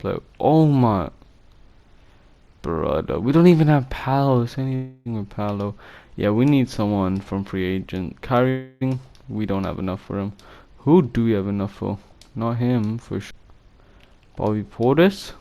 player. Oh my brother. We don't even have Paolo. This ain't thing with Paolo. Yeah, we need someone from free agent. Kyrie Irving, we don't have enough for him. Who do we have enough for? Not him, for sure. Bobby Portis.